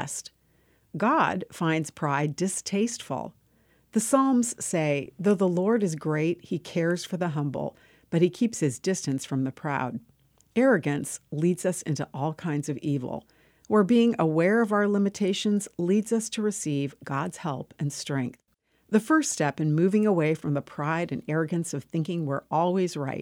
best. God finds pride distasteful. The Psalms say, Though the Lord is great, he cares for the humble, but he keeps his distance from the proud. Arrogance leads us into all kinds of evil, where being aware of our limitations leads us to receive God's help and strength. The first step in moving away from the pride and arrogance of thinking we're always right